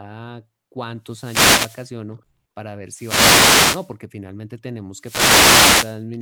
cada cuántos años vacaciono para ver si vale la pena o no, porque finalmente tenemos que pagar una cuota de